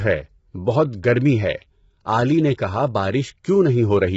ہے، بہت گرمی ہے، عالی نے کہا بارش کیوں نہیں ہو رہی؟